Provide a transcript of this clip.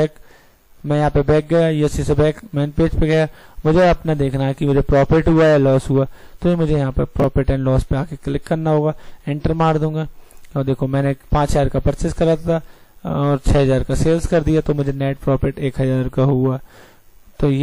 मैं यहाँ पे बैग गया ई से बैग मेन पेज पे गया मुझे अपना देखना है कि मुझे प्रॉफिट हुआ या लॉस हुआ तो मुझे यहाँ पे प्रॉफिट एंड लॉस पे आके क्लिक करना होगा एंटर मार दूंगा और देखो मैंने पांच हजार का परचेस करा था और छह हजार का सेल्स कर दिया तो मुझे नेट प्रॉफिट एक हजार का हुआ तो